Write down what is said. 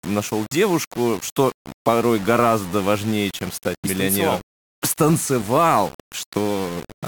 нашел девушку, что порой гораздо важнее, чем стать миллионером. Станцевал, что